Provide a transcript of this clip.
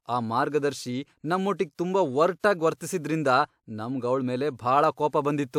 ಆ ಮಾರ್ಗದರ್ಶಿ ನಮ್ಮೊಟ್ಟಿಗ್ ತುಂಬಾ ಒರ್ಟಾಗ್ ವರ್ತಿಸಿದ್ರಿಂದ ನಮ್ಗ್ ಅವ್ಳ್ ಮೇಲೆ ಭಾಳ ಕೋಪ ಬಂದಿತ್ತು.